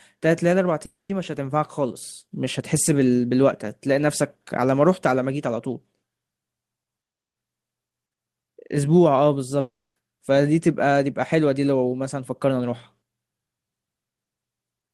3 ليالي 4 مش هتنفعك خالص، مش هتحس بال بالوقت هتلاقي نفسك على ما رُحت على ما جيت على طول، أسبوع آه بالضبط، فدي تبقى تبقى حلوة دي لو مثلًا فكرنا نروحها،